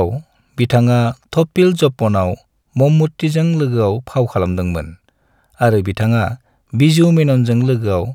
आव, बिथाङा 'थोप्पील जोप्पन'आव मम्मुट्टीजों लोगोआव फाव खालामदोंमोन, आरो बिथाङा बिजू मेननजों लोगोआव